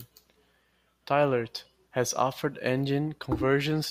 Thielert has offered engine conversions